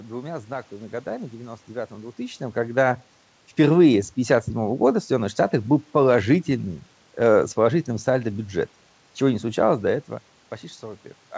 двумя знаковыми годами, 99-2000, когда впервые с 1957 года в Соединенных Штатах был положительный, э, с положительным сальдо бюджет чего не случалось до этого почти 40 лет.